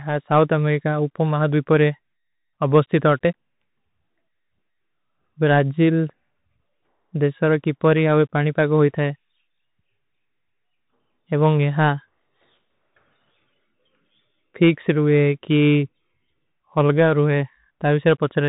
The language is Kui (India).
ଯହାଁ South America ଉପୋ ମହାଦ୍ଵିପରେ ଅବସ୍ତିତ ଆଟେ। ବ୍ରାଜିଲ ଦେଶୋଡା କୀ ପାରୀ ଆଵେ ପାଣୀ ପାଗୋ ହୁଈ ଥାଏ। ଏବଂଗ ଯହାଁ ଫିକ୍ସ ରୂଏ କୀ ହଲଗା ରୂଏ ତାଵିଶେର ପଚ୍ଚରା